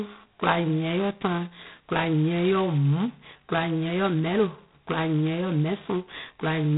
:kwlaa taan 'yor taan, :kwlaa taan 'yor nyieh, :kwlaa taan 'yor :mm', :kwlaa taan 'yor :meheh'lo:, :kwlaa taan 'yor :meheh' 'sorn, :kwlaa taan 'yor :meheh'na, :kwlaa taan 'yor :meheh' nyieh, :kwlaa nyieh, :kwlaa nyieh 'yor-eh :due', :kwlaa nyieh 'yor 'sororn', :kwlaa nyieh 'yor taan, :kwlaa nyieh 'yor nyieh :kwlaa nyieh 'yor :meheh'lo:. :kwlaa nyieh 'yor :meheh' 'sorn, :kwlaa